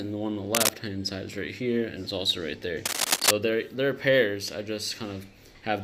and the one on the left hand side is right here and it's also right there. So they're, they're pairs. I just kind of have